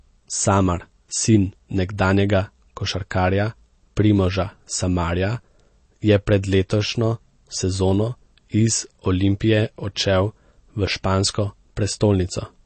Samar, sin nekdanjega košarkarja Primoža Samarja, je pred letošnjo sezono iz Olimpije odšel v špansko prestolnico.